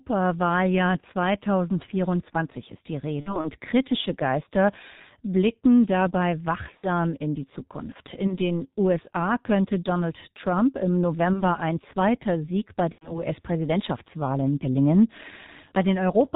Superwahljahr 2024 ist die Rede und kritische Geister blicken dabei wachsam in die Zukunft. In den USA könnte Donald Trump im November ein zweiter Sieg bei US-Präsidentschaftswahlen gelingen. Bei den